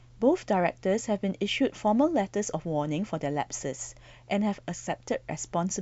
both directors have been issued formal letters of warning for their lapses and have accepted responsibility